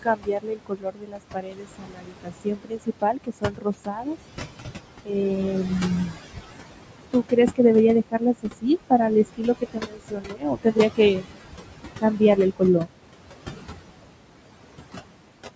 cambiarle el color de las paredes a la habitación principal, que son rosadas. Em, ¿tú crees que debería dejarlas así para el estilo que te mencioné o tendría que cambiarle el color?